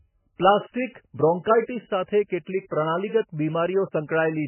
plastic bronchitis સાથે કેટલીક પ્રણાલીગત બિમારીઓ સંકળાયેલી